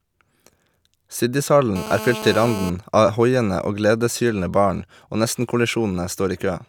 Siddishallen er fylt til randen av hoiende og gledeshylende barn, og nestenkollisjonene står i kø.